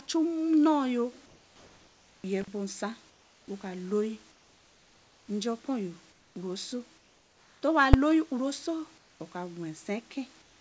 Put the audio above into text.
wei nnō-ah ɛ̄lbosa, woka loyin ngi-okoō̄yoh ura-oso ntowa loyin ura-oso, oka wen nsa ɛ̄ke.